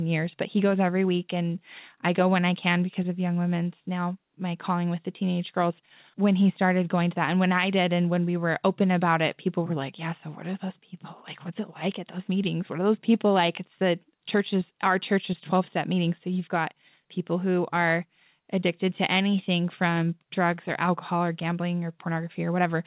years, but he goes every week and I go when I can because of Young Women's now my calling with the teenage girls when he started going to that and when I did and when we were open about it people were like yeah so what are those people like what's it like at those meetings what are those people like it's the churches our church's 12 step meetings so you've got people who are addicted to anything from drugs or alcohol or gambling or pornography or whatever